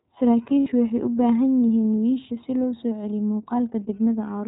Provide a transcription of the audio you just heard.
Saraakiishu waxay u baahan yihiin wiyisha si loo soo celiyo muuqaalka degmada Arua.